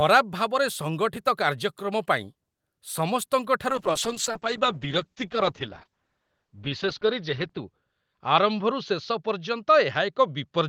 ଖରାପ ଭାବରେ ସଙ୍ଗଠିତ କାର୍ଯ୍ୟକ୍ରମ ପାଇଁ ସମସ୍ତଙ୍କ ଠାରୁ ପ୍ରଶଂସା ପାଇବା ବିରକ୍ତିକର ଥିଲା, ବିଶେଷ କରି ଯେହେତୁ ଆରମ୍ଭରୁ ଶେଷ ପର୍ଯ୍ୟନ୍ତ ଏହା ଏକ ବିପର୍ଯ୍ୟୟ